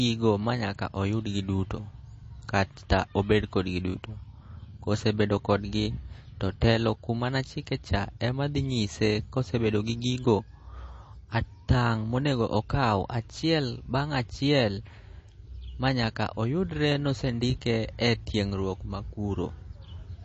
gigo ma nyaka oyudgi duto kata obedkodgi duto. Kosebedo kodgi, to telo kumanachike cha ema dhi nyise kosebedo gi gigo, atang' monego okaw achiel bang' achiel ma nyaka oyudre nosendike e tieng'ruok ma kuro.